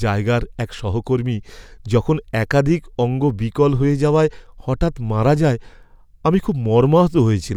জায়গার এক সহকর্মী যখন একাধিক অঙ্গ বিকল হয়ে যাওয়ায় হঠাৎ মারা যায়, আমি খুব মর্মাহত হয়েছিলাম।